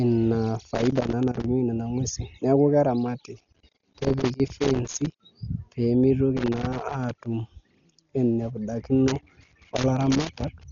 ina faida naa natumieki Nena nguesi neeeku keramati, kepiki ifenci pee motoki naa aatum enepudakino olaramatak